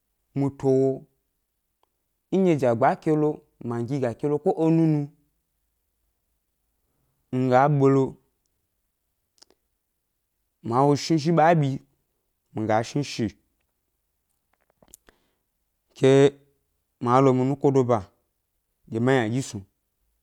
mi towo, nɗye jagba a ke lo magi ga ke lo ko enu nu, nga ɓe lo, ma wo shni zhi ɓa ɓyi nga shni shi ke ma lo mi nukodo ʻba ɗye ma ynaɗyi snu,